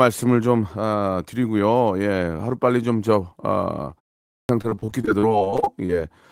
말씀을 좀 아, 드리고요. 예, 하루빨리 좀 저, 아, 원상태로 복귀되도록, 예,